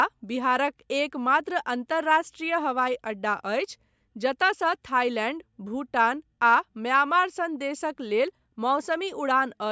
बिहारक एकमात्र अन्तर्राष्ट्रीय हवाई अड्डा अछि, जतयसँ थाईलैंड, भूटान आ म्यांमार सन देशक लेल मौसमी उड़ान